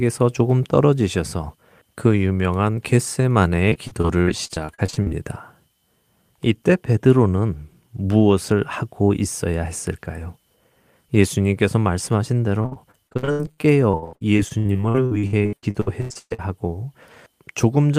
조금 떨어지셔서 그 유명한 겟세만의 기도를 시작하십니다. 이때 베드로는 무엇을 하고 있어야 했을까요? 예수님께서 말씀하신 대로 그는 깨어 예수님을 위해 기도했어야 하고 조금